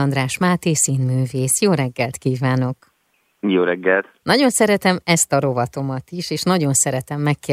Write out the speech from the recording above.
András Máté színművész. Jó reggelt kívánok! Jó reggelt! Nagyon szeretem ezt a rovatomat is, és nagyon szeretem